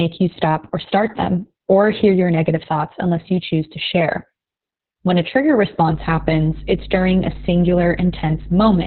make you stop or start them or hear your negative thoughts unless you choose to share. When a trigger response happens, it's during a singular intense moment.